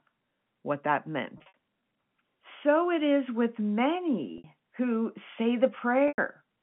what that meant. So it is with many who say the prayer.